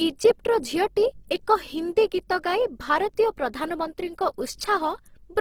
ଇଜିପ୍ଟର ଝିଅଟି ଏକ ହିନ୍ଦୀ ଗୀତ ଗାଇ ଭାରତୀୟ ପ୍ରଧାନମନ୍ତ୍ରୀଙ୍କ ଉତ୍ସାହ